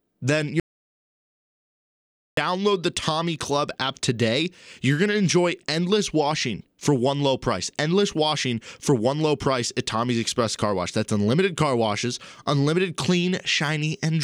then you're download the Tommy Club app today, you're going to enjoy endless washing for one low price. Endless washing for one low price at Tommy's Express Car Wash. That's unlimited car washes, unlimited clean, shiny, and